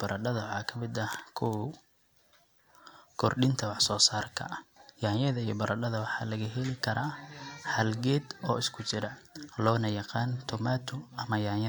baradhada waxaa kamid eh; kow, kordinta wax soo sarka. Nyaanyada iyo baradhada waxaa laga heli karaa hal geed oo iskujiro ona loo yaqan tomato ama nyaanyada